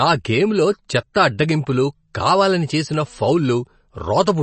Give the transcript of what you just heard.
ఆ గేమ్లో చెత్త అడ్డగింపులు, కావాలని చేసిన ఫౌల్లు రోత